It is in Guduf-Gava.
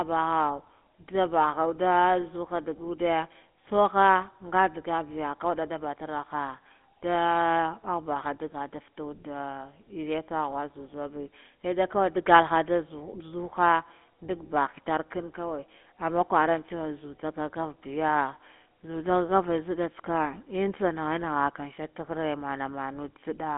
babba ha ndabahu nda zuha ndahude ha ngadaga biya kauda da batorraha ngah nda aubaha dauda isakha zuzuwa be saide kawai dugglaha zuh zuhha dug bakh khakarde kawai, amman khura zuh tsafa kafbiya ngabi nzidd tsakah ngha ngha kanshata khare nude nziddah